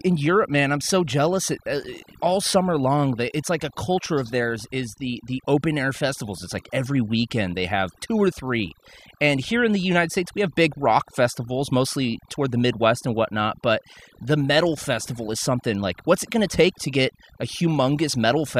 in Europe, man, I'm so jealous. Uh, all summer long, it's like a culture of theirs is the the open air festivals. It's like every weekend they have two or three. And here in the United States, we have big rock festivals, mostly toward the Midwest and whatnot. But the metal festival is something like what's it going to take to get a humongous metal